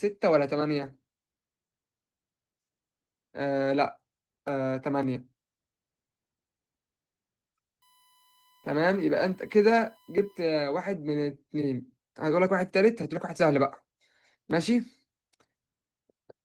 ستة ولا تمانية آه لا آه تمانية تمام يبقى أنت كده جبت آه واحد من اتنين هدولك واحد تالت هدولك واحد سهل بقى ماشي